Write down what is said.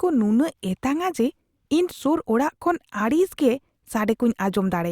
ᱠᱚ ᱱᱩᱱᱟᱹᱜ ᱮᱛᱟᱝᱼᱟ ᱡᱮ, ᱤᱧ ᱥᱳᱨ ᱚᱲᱟᱜ ᱠᱚ ᱠᱷᱚᱱ ᱟᱹᱲᱤᱥ ᱜᱮ ᱥᱟᱰᱮ ᱠᱚᱧ ᱟᱸᱡᱚᱢ